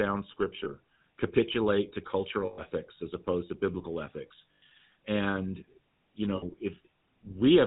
down scripture, capitulate to cultural ethics as opposed to biblical ethics, and you know if we have